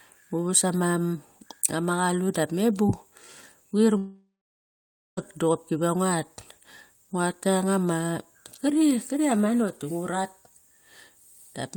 Ngu vas ama qalun dap me ba quir doqopki ve nguat. Nguat kianga ma, qari ama not da ngurat dap